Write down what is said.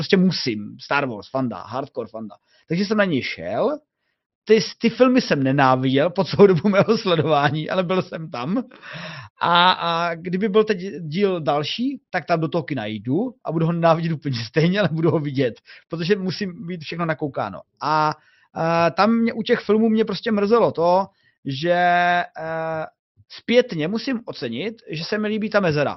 prostě musím, Star Wars, fanda, hardcore fanda, takže jsem na ní šel ty, ty filmy jsem nenáviděl po celou dobu mého sledování, ale byl jsem tam. A, a kdyby byl teď díl další, tak tam do toho kina jdu a budu ho nenávidět úplně stejně, ale budu ho vidět, protože musím být všechno nakoukáno. A, a tam mě, u těch filmů mě prostě mrzelo to, že a, eh, zpětně musím ocenit, že se mi líbí ta mezera